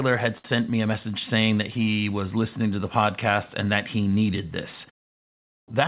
had sent me a message saying that he was listening to the podcast and that he needed this. That's